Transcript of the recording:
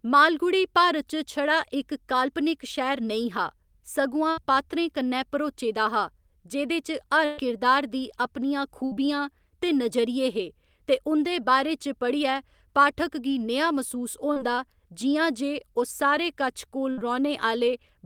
मालगुडी भारत च छड़ा इक काल्पनिक शैह्‌र नेईं हा, सगुआं पात्रें कन्नै भरोचे दा हा, जेह्‌दे च हर किरदार दी अपनियां खूबियां ते नजरिये हे, ते उं'दे बारे च पढ़ियै पाठक गी नेहा मसूस होंदा जि'यां जे ओह्‌‌ सारे कच्छ­कोल रौह्‌‌‌ने आह्‌‌‌ले